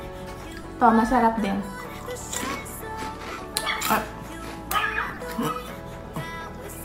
Ito, masarap din. Eh.